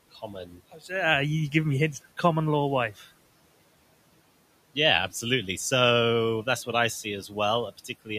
common. Oh, so, uh, you give me hints. Common law wife. Yeah, absolutely. So that's what I see as well, uh, particularly